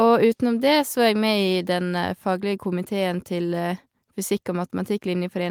Og utenom det så er jeg med i den faglige komiteen til fysikk- og matematikklinjeforeninga.